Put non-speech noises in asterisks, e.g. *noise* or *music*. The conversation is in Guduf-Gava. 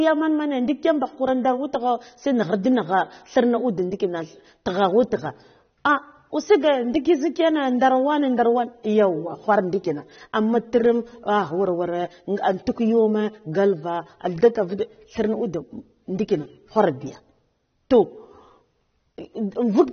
yi mene mene jikhen diken bagh kure dar witgha sai nagharti nagha thirne ude ndirina *hesitation* tigha witghr ah usuge ndik zhikinna dar wane dar wane yauwa ghwara ndikina amma tiril ah ware ware un tuk yuwe galva adaka vuga thire ude ndikina ghwar biya toh *hesitation* vuk